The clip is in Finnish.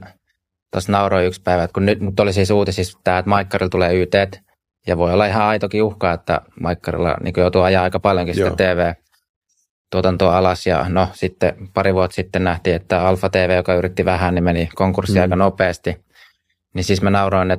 tuossa nauroin yksi päivä, että kun nyt, nyt oli siis uutisissa tämä, että Maikkarilla tulee YT, ja voi olla ihan aitokin uhka, että Maikkarilla niin joutuu ajaa aika paljonkin Joo. sitä TV, tuotantoa alas ja no sitten pari vuotta sitten nähtiin, että Alfa TV, joka yritti vähän, niin meni konkurssi mm. aika nopeasti. Niin siis mä nauroin, että